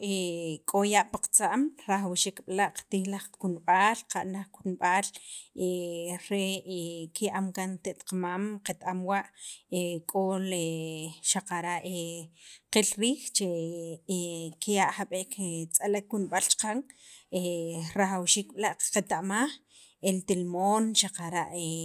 k'o ya pi qatza'm rajawxiik b'la' qatij laj qakunb'al qa'n laj qakunb'al re kiya'am kaan te't qamam qet- am wa k'o le xaqara' qil riij che kiya' jab'ek tz'alek kunub'al chaqan rajawxiik b'la' qaqeta'maj el tilmoon xaqara'